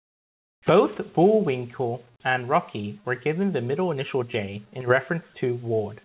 Both Bullwinkle and Rocky were given the middle initial "J" in reference to Ward.